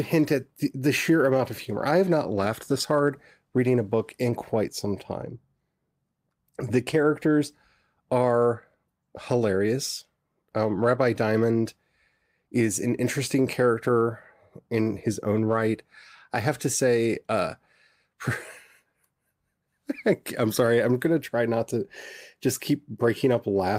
hint at the, the, sheer amount of humor. I have not laughed this hard reading a book in quite some time. The characters are hilarious. Um, Rabbi Diamond is an interesting character in his own right. I have to say, uh, I'm sorry. I'm gonna try not to just keep breaking up